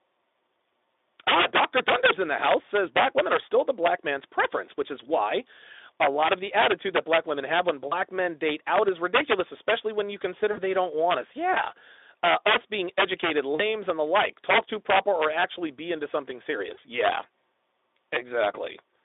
ah, Dr. Thunder's in the house says black women are still the black man's preference, which is why a lot of the attitude that black women have when black men date out is ridiculous, especially when you consider they don't want us. Yeah. Uh, us being educated, lames, and the like. Talk to proper or actually be into something serious. Yeah. Exactly.